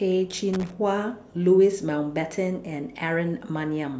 Peh Chin Hua Louis Mountbatten and Aaron Maniam